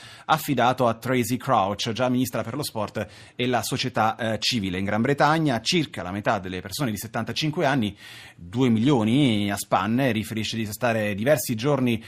affidato a Tracy Crouch, già ministra per lo sport e la Solitudine società eh, civile. In Gran Bretagna circa la metà delle persone di 75 anni 2 milioni a spanne, riferisce di stare diversi giorni